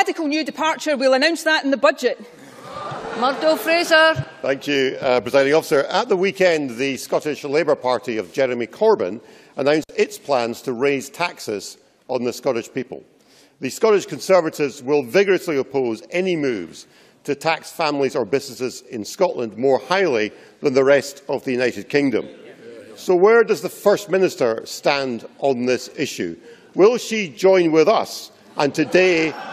radical new departure, we'll announce that in the budget. Murdo Fraser. Thank you, uh, Presiding Officer. At the weekend, the Scottish Labour Party of Jeremy Corbyn announced its plans to raise taxes on the Scottish people. The Scottish Conservatives will vigorously oppose any moves to tax families or businesses in Scotland more highly than the rest of the United Kingdom. So where does the First Minister stand on this issue? Will she join with us and today